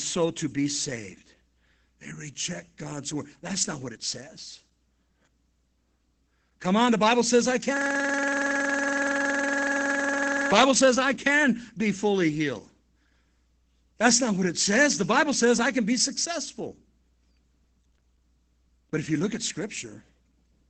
so to be saved. They reject God's word. That's not what it says. Come on, the Bible says I can Bible says I can be fully healed. That's not what it says. The Bible says I can be successful. But if you look at Scripture,